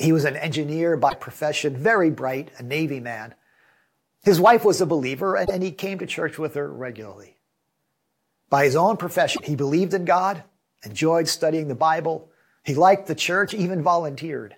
He was an engineer by profession, very bright, a Navy man. His wife was a believer, and, and he came to church with her regularly. By his own profession, he believed in God, enjoyed studying the Bible, he liked the church, even volunteered.